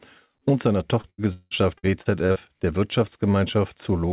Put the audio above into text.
und seiner Tochtergesellschaft WZF, der Wirtschaftsgemeinschaft Zoologischer